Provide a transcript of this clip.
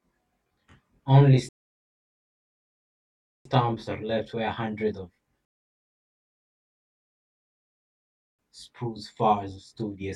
Only stumps are left where hundreds of spruce firs stood